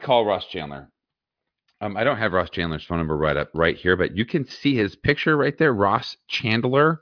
call Ross Chandler um, I don't have Ross Chandler's phone number right up right here, but you can see his picture right there. Ross Chandler.